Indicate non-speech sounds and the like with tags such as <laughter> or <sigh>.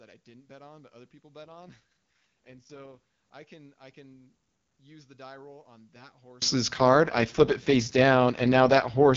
that i didn't bet on but other people bet on <laughs> and so i can i can use the die roll on that horse's card. I flip it face down, and now that horse